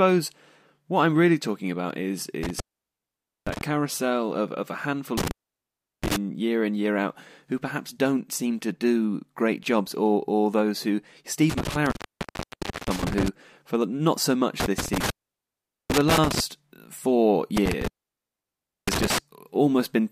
suppose what I'm really talking about is is carousel of, of a handful seen year in, year out, who perhaps don't seem to do great jobs, or, or those who. Steve for the, not so much last four almost been